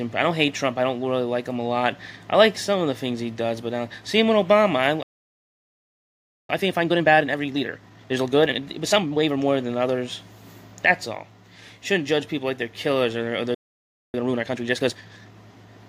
I don't hate Trump. I don't really like him a lot. I like some of the things he does, but uh, same with Obama. I, I find good and bad in every leader. There's a good, and but some waver more than others. That's all. Shouldn't judge people like they're killers or or they're going to ruin our country just because